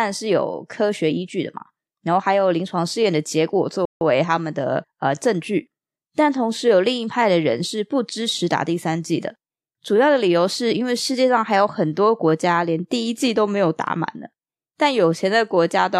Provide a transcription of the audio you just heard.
然是有科学依据的嘛，然后还有临床试验的结果作为他们的呃证据。但同时有另一派的人是不支持打第三剂的，主要的理由是因为世界上还有很多国家连第一剂都没有打满呢，但有钱的国家都